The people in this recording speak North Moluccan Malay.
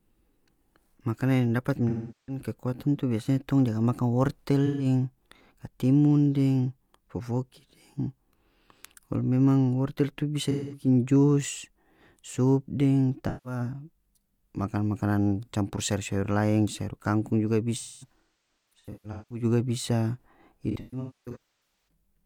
Makanan yang dapat kekuatan itu biasanya tong jaga makan wortel deng katimun deng fofoki deng kalu memang wortel tu bisa dibikin jus sup deng tamba makanan-makanan campur sayur-sayur lain sayur kangkung juga bisa sayur labu juga bisa itu memang untuk